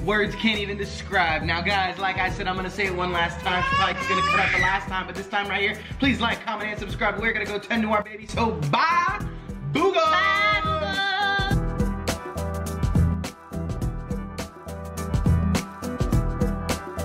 Words can't even describe. Now guys, like I said, I'm gonna say it one last time. It's probably gonna cut out the last time, but this time right here, please like, comment, and subscribe. We're gonna go tend to our baby, so bye, booga! Bye.